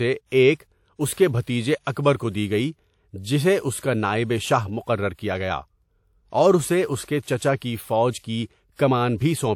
سے ایک اس کے بھتیجے اکبر کو دی گئی جسے اس کا نائبِ شاہ مقرر کیا گیا اور اسے اس کے چچا کی فوج کی کمان بھی سونپی